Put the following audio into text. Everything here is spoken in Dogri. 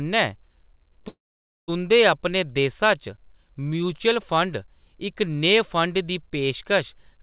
कन्नै, तुंʼदे अपने देशा च म्यूचुअल फंड इक नेह् फंड दी पेशकश